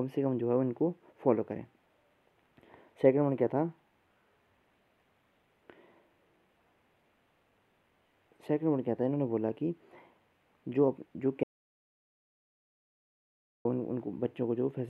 कम से कम जो है उनको फॉलो करें सेकेंड वन क्या था सेकेंड वन क्या था इन्होंने बोला कि जो जो उन, उनको बच्चों को जो